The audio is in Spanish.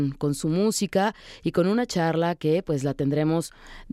su música y con una charla que pues la tendremos